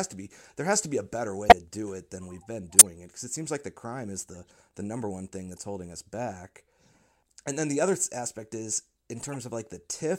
to be there has to be a better way to do it than we've been doing it because it seems like the crime is the the number one thing that's holding us back. And then the other aspect is in terms of like the TIFs